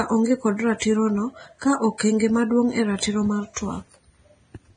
onge kod ratirono, ka okenge maduong e ratiro mar twak.